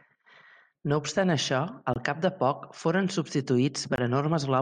No obstant això, al cap de poc foren substituïts per enormes